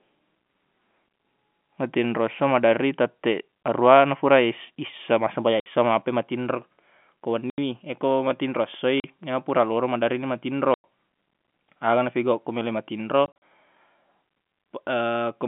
matinro esso maderri tetteq aruwa nafura issa massempajang issa nappa matinro ko wenni wi yakko matinro essoi na pura loro maderri ni matinro aga nafigauq ko meloq matinro ko